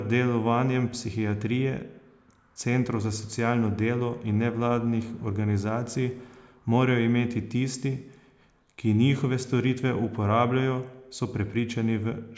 delovanjem psihiatrije, centrov za socialno delo in nevladnih organizacij morajo imeti tisti, ki njihove storitve uporabljajo, so prepričani v